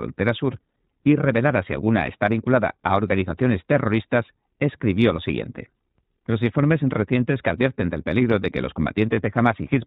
frontera sur y revelara si alguna está vinculada a organizaciones terroristas, escribió lo siguiente. Los informes recientes que advierten del peligro de que los combatientes de Hamas y